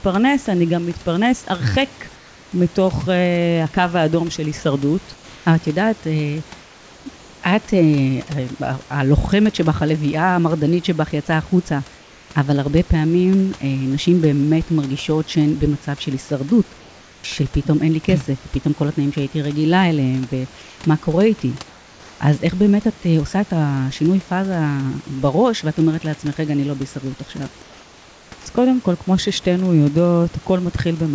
אתפרנס, אני גם מתפרנס הרחק. מתוך uh, הקו האדום של הישרדות. אה, את יודעת, אה, את אה, הלוחמת שבך, הלביאה המרדנית שבך יצאה החוצה, אבל הרבה פעמים אה, נשים באמת מרגישות שהן במצב של הישרדות, של פתאום אין לי כסף, ופתאום כל התנאים שהייתי רגילה אליהם, ומה קורה איתי. אז איך באמת את עושה את השינוי פאזה בראש, ואת אומרת לעצמך, רגע, אני לא בהישרדות עכשיו? אז קודם כל, כמו ששתינו יודעות, הכל מתחיל